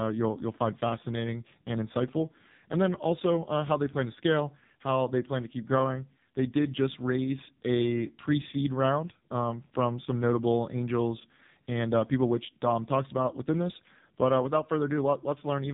you'll you'll find fascinating and insightful. And then also uh, how they plan to scale, how they plan to keep growing. They did just raise a pre-seed round um, from some notable angels and uh, people, which Dom talks about within this. But uh, without further ado, let's learn